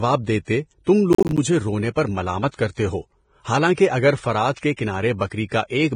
جواب دیتے تم لوگ مجھے رونے پر ملامت کرتے ہو، حالانکہ اگر فرات کے کنارے بکری کا ایک